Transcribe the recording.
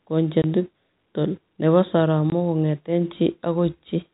congenital nepoo soromok kongetee chi agoi chii?